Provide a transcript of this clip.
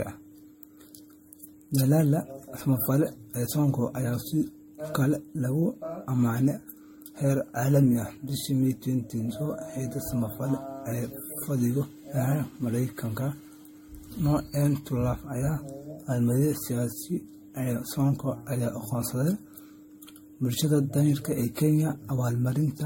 ah . Dadaallada samafalka ee Sonko ayaa sidoo kale lagu ammaanay heer caalami ah. Bishii May 2025, hay'ad samafal oo fadhigeedu yahay Maraykanka, No End to Love, ayaa abaalmarin siisay Sonko iyada oo aqoonsatay dadaalkiisa joogtada ah ee lagu taageerayo bulshooyinka danyarta ah ee Kenya. Abaalmarintan